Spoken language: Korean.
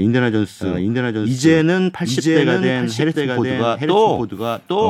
어 인디나 존스 이제는 80대가 된 해리슨 포드가 또